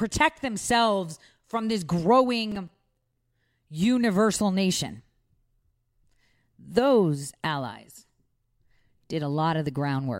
protect themselves from this growing universal nation. Those allies did a lot of the groundwork